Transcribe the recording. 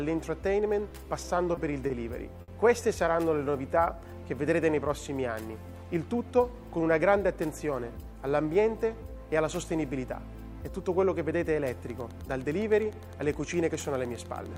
all'entertainment passando per il delivery. Queste saranno le novità che vedrete nei prossimi anni, il tutto con una grande attenzione all'ambiente e alla sostenibilità. E tutto quello che vedete è elettrico, dal delivery alle cucine che sono alle mie spalle.